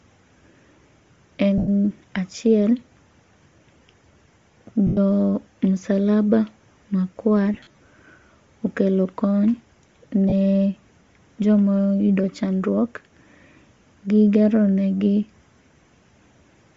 en achiel jo msalaba makwar okelo kony ne joma oyudo chandruok, gigeronegi